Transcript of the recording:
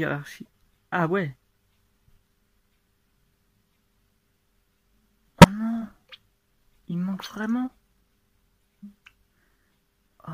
hiérarchie. Ah ouais. Oh non. Il me manque vraiment. Oh